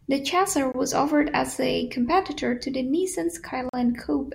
The Chaser was offered as a competitor to the Nissan Skyline coupe